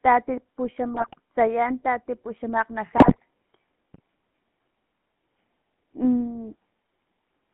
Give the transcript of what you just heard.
atipuxama akgtsayan tatipuxama akgnajats